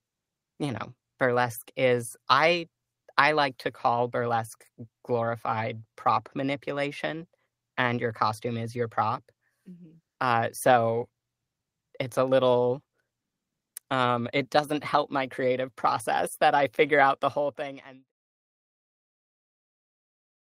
you know, burlesque is, I, I like to call burlesque glorified prop manipulation, and your costume is your prop. Mm-hmm. Uh, so it's a little um, it doesn't help my creative process that I figure out the whole thing and then I put in the prop that is central to